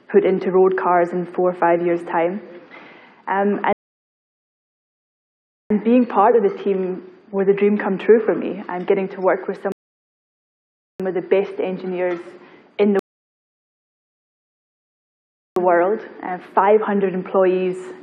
put into road cars in four or five years' time. Um, and being part of the team was a dream come true for me. I'm getting to work with some of the best engineers in the world, uh, 500 employees